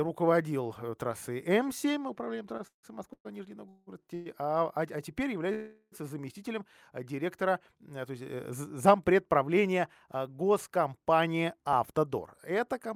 руководил трассой М7, управлением трассы Москва-Нижний Новгород, а, а, а теперь является заместителем директора, то есть зампредправления госкомпании «Автодор». Эта